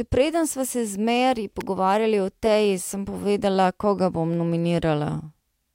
Še preden sva se z Meri pogovarjali o Teji, sem povedala, koga bom nominirala.